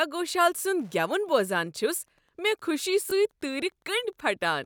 گھوشال سنٛد گیون بوزان چھس، مےٚ خوشی سۭتۍ تۭرِ کنڈۍ پھٹان۔